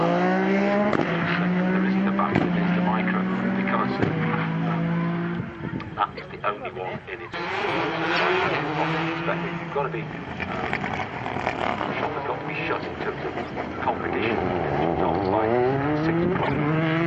There isn't a battle against the micro because that is the only one in it. So you've got to be. Uh, shop has got to be shut in terms of competition. It's not like six o'clock.